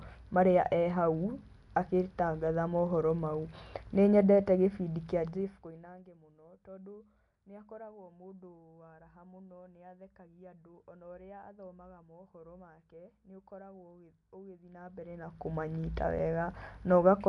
marĩa e hau agĩtangatha mohoro mau. Nĩ nyendete kĩbĩndi kĩa Jeff Koinange mũno tondũ nĩ akoragũo mũndũ wa raha mũno, nĩ athekagia andũ, ona ũrĩa athomaga mohoro make nĩ ũkoragũo ũgĩthiĩ na mbere na kũmanyita wega na ũgakorũo